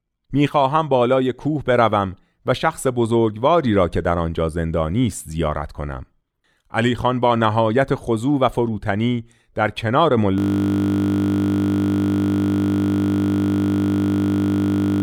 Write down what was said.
میخواهم بالای کوه بروم و شخص بزرگواری را که در آنجا زندانی است زیارت کنم علی خان با نهایت خضوع و فروتنی در کنار ملا